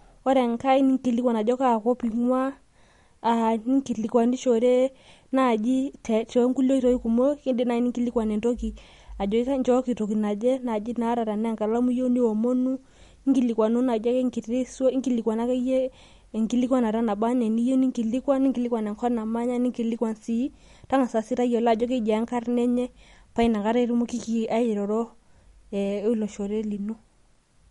ore enkae ninkilikuan ajo kaakop ing'uaa , ning'ilikuanishore naaji tokulie oitoi kumok kidim naaji nijoki chooki toki naje ata tenaa enkalamu iyieu ninkilikuanu , ninkilikuan enkop naing'ua taang'asa sii tayiolo ajo keji ing'ae paa inakata itumokiki airoro weloshore lino.